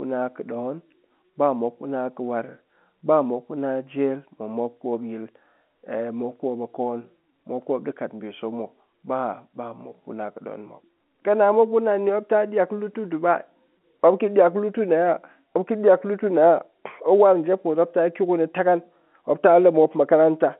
na kɨɗoon, ba mop ku na kɨwar, ba mop ku na jel mɨ mop kuni yil ai mop kumop a koon mop ku mop ɗi kat ɓiso muw ba mop ku na kɨɗoon mop, ki na mop kunan ni mop ta ɗiak lu tu dubai mop ki ɗiak lu tu ne'a mop ki ɗiak lu tu ne'a mop war njep mut mop taa ki kuni takan mop tale mop makaranta,